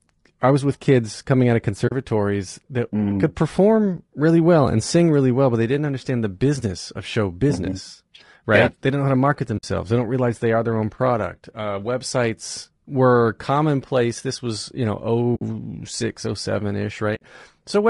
I was with kids coming out of conservatories that mm. could perform really well and sing really well, but they didn't understand the business of show mm-hmm. business, mm-hmm. right? Yeah. They don't know how to market themselves. They don't realize they are their own product. Uh, websites were commonplace. This was, you know, 06, 07 ish, right? So